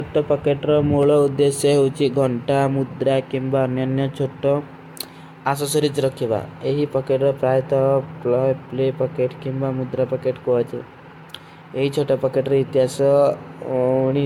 ଚୋଟୋ ପକେଟ ରୋ ମୂଲ ଉଦ୍ଧେଶେ ହୋଚୀ ଗଂଟା, ମୁଦ୍ରା କେଂବା ନିଯନ୍ଯ ଚୋଟୋ ଆସସରିଜ ରଖେବା। ଯହୀ ପକେଟ ରୋ ପ୍ରାଯତା ପ୍ଲେପ୍ଲେ ପକେଟ କେଂବା ମୁଦ୍ରା ପକେଟ କୋ ଆଜେ। ଯହୀ ଚୋଟୋ ପକେଟ ରୋ ଇତ୍ଯାସ ଉନ୍ନୀସୋ